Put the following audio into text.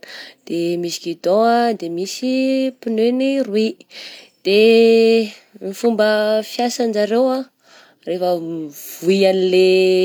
de misy gidon ah, de misy pneu gny roy, de ny fomba fiasanjareo ah rehefa mivohy anle